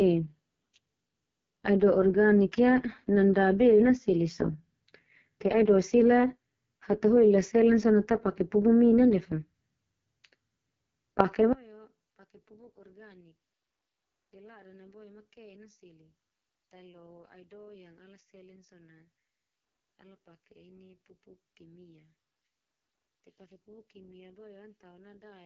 He, aido organik ia nanda belin nan seli so. Te aido sila hataholi la selen so na ta pake pupu mina ndia fa. Pake boe o pake pupuk organik. De ladan na boe o maken nan seli, ta lo aido yang ala selen so na ala pake ini pupuk kimia. Te pake pupuk kimia boe o an tao na dae